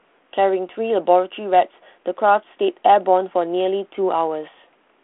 carrying three laboratory rats the craft stayed airborne for nearly two hours